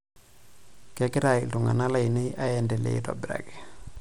Kegira iltung'ana lainei aendelea aitobiraki.